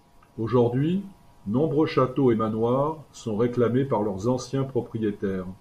Aujourd'hui, nombreux châteaux manoirs sont réclamés par leurs anciens propriétaires.